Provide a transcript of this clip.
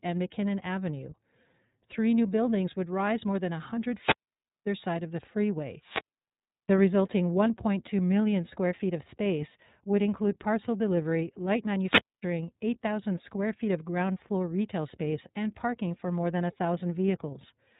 and McKinnon Avenue. Three new buildings would rise more than 100 either side of the freeway, the resulting 1.2 million square feet of space would include parcel delivery, light manufacturing, 8,000 square feet of ground floor retail space, and parking for more than 1,000 vehicles.